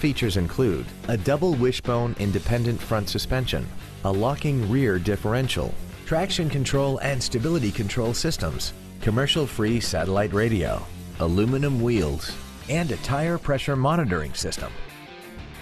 features include a double wishbone independent front suspension, a locking rear differential, traction control and stability control systems, commercial-free satellite radio, aluminum wheels, and a tire pressure monitoring system.